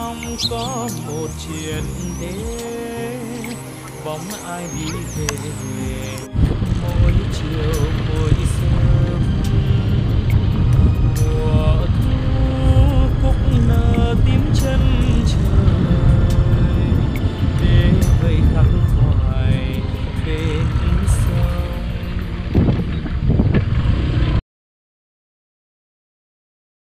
cong có một chuyện thế bóng ai đi về mỗi chiều mỗi sớm mùa